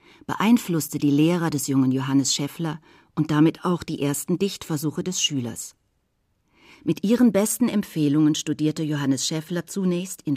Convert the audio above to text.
beeinflusste die Lehrer des jungen Johannes Schäffler und damit auch die ersten Dichtversuche des Schülers. Mit ihren besten Empfehlungen studierte Johannes Schäffler zunächst in